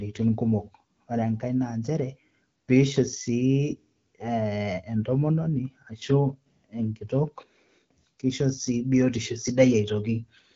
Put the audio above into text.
kumok Ore engae naa nchere piisho sii entomononi ashu enkitok, keisho sii biyotisho sidai aitoki